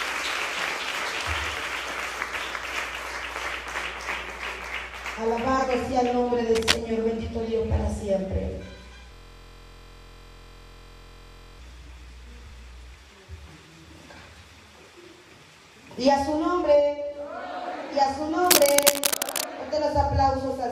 y el nombre del Señor, bendito Dios para siempre. Y a su nombre, y a su nombre, de los aplausos al